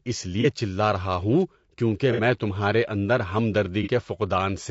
اس لیے چلا رہا ہوں کیونکہ میں تمہارے اندر ہمدردی کے فقدان